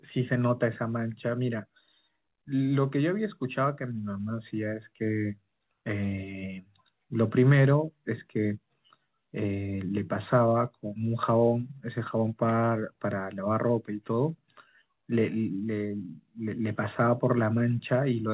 sí se nota esa mancha. Mira, lo que yo había escuchado que mi mamá hacía es que eh, lo primero es que eh, le pasaba con un jabón, ese jabón par- para lavar ropa y todo le, le- le- le pasaba por la mancha y lo